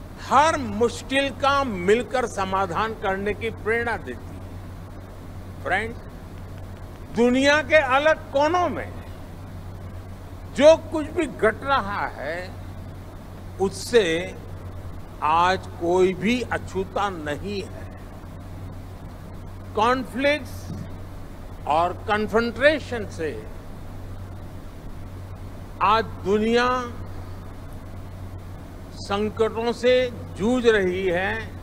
हर मुश्किल का मिलकर समाधान करने की प्रेरणा देती है फ्रेंड्स दुनिया के अलग कोनों में जो कुछ भी घट रहा है उससे आज कोई भी अछूता नहीं है कॉन्फ्लिक्ट्स और कन्फंट्रेशन से आज दुनिया संकटों से जूझ रही है